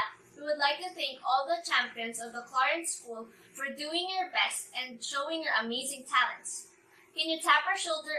we would like to thank all the champions of the Clarence School for doing your best and showing your amazing talents. Can you tap our shoulder